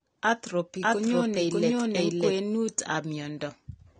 Atrophy konyone let eng, kwenut ab miondo